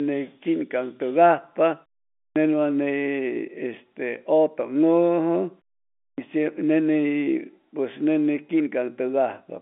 uy quinca tugajpa nen ne way este utung' uju y nen is pues nen is quincatugajpa